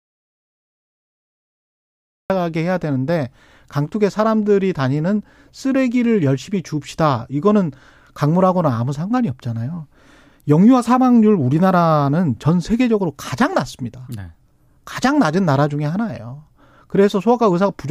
강의 깨끗하게 해야 되는데 강둑에 사람들이 다니는 쓰레기를 열심히 줍시다. 이거는 강물하고는 아무 상관이 없잖아요. 영유아 사망률 우리나라는 전 세계적으로 가장 낮습니다. 네. 가장 낮은 나라 중에 하나예요. 그래서 소아과 의사가